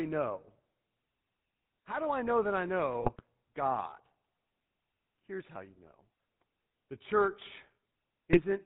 know. How do I know that I know God? Here's how you know. The church isn't